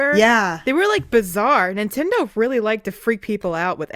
were? Yeah. They were like bizarre. Nintendo really liked to freak people out with